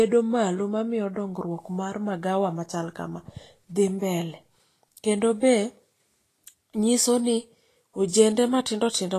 bedo malo mamiyo dongruok mar magawa machal kama dhi mbele. Kendo be nyisoni ojende matindo tindo